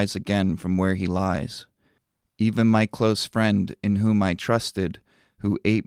again from where he lies. Even my close friend, in whom I trusted, who ate